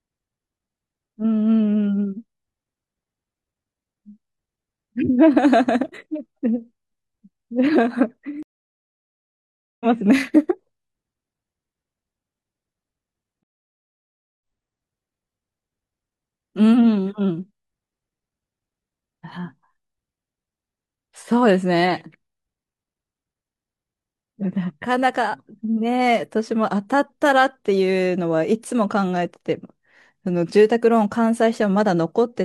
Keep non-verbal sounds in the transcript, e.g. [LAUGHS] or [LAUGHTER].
うんうんうんうん [LAUGHS] ますね うんうん。あそうですね。なかなかね、私も当たったらっていうのはいつも考えてて、その住宅ローン完済してもまだ残って